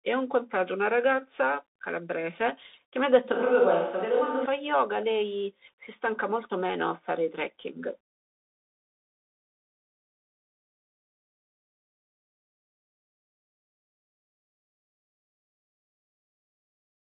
E ho incontrato una ragazza calabrese che mi ha detto proprio questo, che da quando fa yoga lei si stanca molto meno a fare i trekking.